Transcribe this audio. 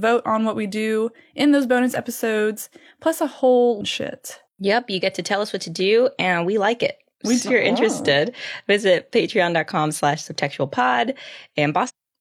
vote on what we do in those bonus episodes, plus a whole shit. Yep, you get to tell us what to do, and we like it. We do. you're oh. interested, visit patreon.com slash subtextualpod and boss